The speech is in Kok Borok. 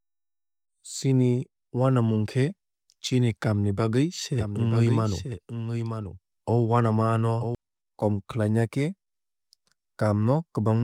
Chini uanamung khe chini kaam ni bagwui se wngwui mano. O uanama no kom khlaina khe kaam no kwbangma